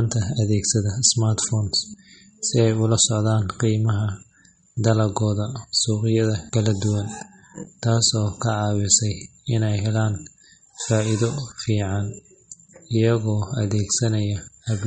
adeegsanaya smartphones si ay ula socdaan qiimaha dalaggooda suuqyada kala duwan, taasoo ka caawisa inay helaan faa’iido fiican. Iyagoo adeegsanaya